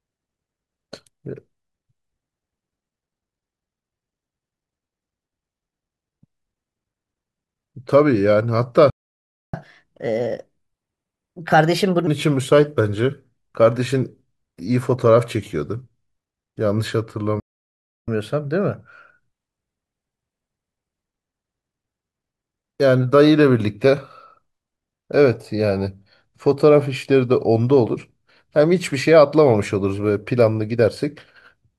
E, Tabii yani hatta e, kardeşim bunun için müsait bence. Kardeşin iyi fotoğraf çekiyordu. Yanlış hatırlamıyorsam değil mi? Yani dayı ile birlikte evet yani fotoğraf işleri de onda olur. Hem hiçbir şeye atlamamış oluruz böyle planlı gidersek.